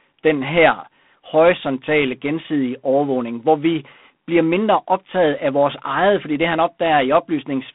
den her horisontale gensidige overvågning, hvor vi bliver mindre optaget af vores eget, fordi det han opdager i oplysningsfilosofien